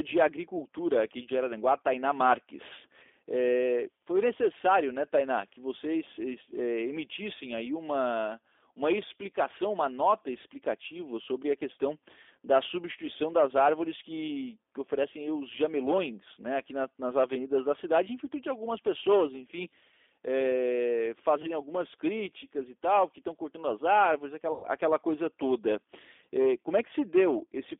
de Agricultura aqui de Araranguá, Tainá Marques. É, foi necessário, né, Tainá, que vocês é, emitissem aí uma, uma explicação, uma nota explicativa sobre a questão da substituição das árvores que, que oferecem os jamelões né, aqui na, nas avenidas da cidade, em virtude de algumas pessoas, enfim, é, fazerem algumas críticas e tal, que estão cortando as árvores, aquela, aquela coisa toda. É, como é que se deu esse